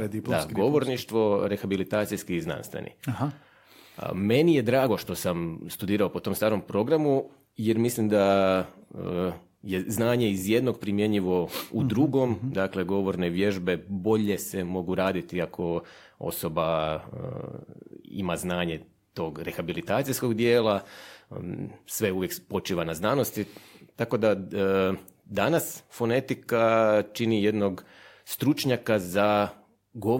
Da, govorništvo, rehabilitacijski i znanstveni. Aha. Meni je drago što sam studirao po tom starom programu, jer mislim da e, je znanje iz jednog primjenjivo u mhm. drugom, mhm. dakle govorne vježbe bolje se mogu raditi ako osoba e, ima znanje tog rehabilitacijskog dijela, sve uvijek počiva na znanosti, tako da e, danas fonetika čini jednog stručnjaka za